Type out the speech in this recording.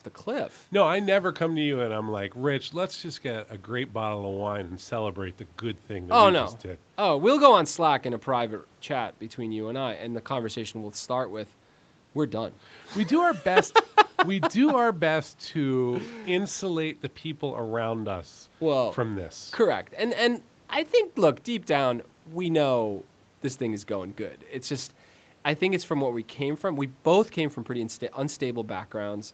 the cliff no i never come to you and i'm like rich let's just get a great bottle of wine and celebrate the good thing that oh, we no. just did oh we'll go on slack in a private chat between you and i and the conversation will start with we're done we do our best we do our best to insulate the people around us well, from this correct and and i think look deep down we know this thing is going good. It's just, I think it's from what we came from. We both came from pretty insta- unstable backgrounds